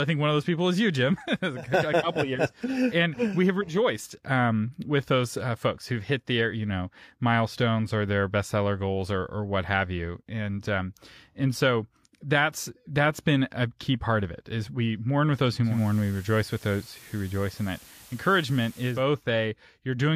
I think one of those people is you, Jim, a couple years, and we have rejoiced um, with those uh, folks who've hit their you know milestones or their bestseller goals or, or what have you, and um, and so that's that's been a key part of it is we mourn with those who mourn we rejoice with those who rejoice and that encouragement is both a you're doing